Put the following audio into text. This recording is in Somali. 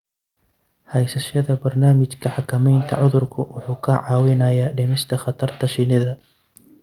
Haysashada barnaamijka xakamaynta cudurku wuxuu kaa caawinayaa dhimista khatarta shinnida.